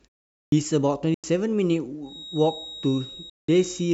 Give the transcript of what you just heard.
It's about twenty seven minutes' Walk to Daisy